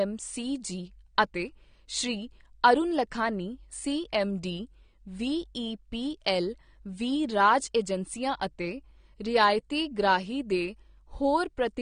M C G ਅਤੇ Shri Arun Lakhani, C M D, V E P L V ਰਾਜ ਏਜੰਸੀਆਂ ਅਤੇ ਰਿਆਇਤਗ੍ਰਾਹੀ ਦੇ ਹੋਰ